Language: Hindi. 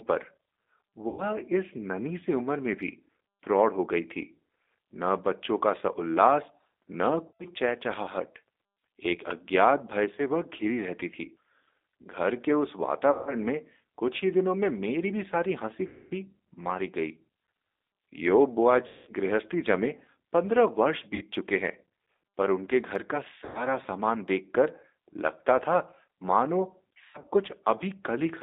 पर वह इस ननी से उम्र में भी प्रौढ़ हो गई थी न बच्चों का सा उल्लास न चहचहाहट एक अज्ञात भय से वह घिरी रहती थी घर के उस वातावरण में कुछ ही दिनों में मेरी भी सारी हंसी खुशी मारी गई यो बुआजी गृहस्थी जमे पंद्रह वर्ष बीत चुके हैं पर उनके घर का सारा सामान देखकर लगता था मानो सब कुछ अभी कल ही